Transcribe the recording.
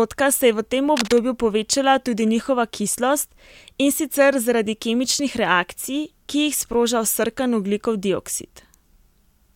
se je v tem obdobju povečala tudi njihova kislost, in sicer zaradi kemičnih reakcij, ki jih sproža vsrkan ogljikov dioksid.